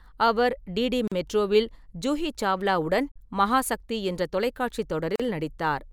அவர் DD மெட்ரோவில் ஜூஹி சாவ்லாவுடன் மகாசக்தி என்ற தொலைக்காட்சி தொடரில் நடித்தார்.